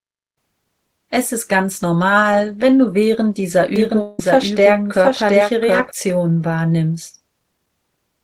Es ist ganz normal, wenn du während dieser Übung verstärkt körperliche Reaktionen wahrnimmst.